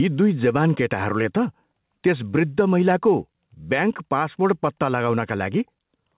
दुई जवान केटाहरूले त त्यस वृद्ध महिलाको ब्याङ्क पासवर्ड पत्ता लगाउनका लागि